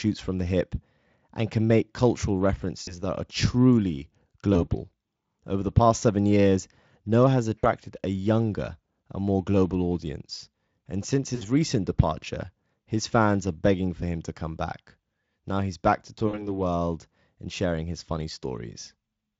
shoots from the hip and can make cultural references that are truly global. Over the past seven years, Noah has attracted a younger and more global audience, and since his recent departure, his fans are begging for him to come back. Now he's back to touring world and sharing his funny stories.